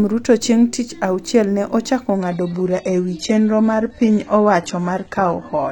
Ruto chieng� tich auchiel ne ochako ng�ado bura e wi chenro mar piny owacho mar kawo hola,